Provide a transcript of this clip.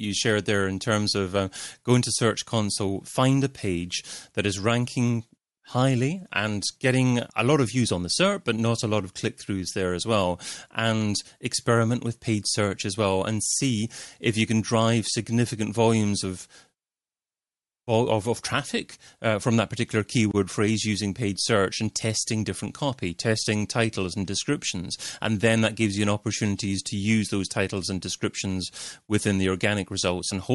you shared there in terms of um, going to Search Console, find a page that is ranking highly and getting a lot of views on the SERP, but not a lot of click throughs there as well. And experiment with paid search as well and see if you can drive significant volumes of of, of traffic uh, from that particular keyword phrase using paid search and testing different copy, testing titles and descriptions. And then that gives you an opportunity to use those titles and descriptions within the organic results and